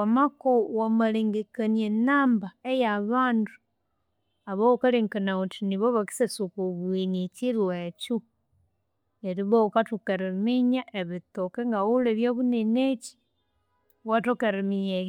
wamaku wamalengekania e number eyabandu abawukalengekanaya wuthi nibobakisyasa kobughe ekyiro ekyu, neryu ibwa wukathok eriminya ebitoke ngawuwulhe bya bunenekyi. Iwathoka eriminya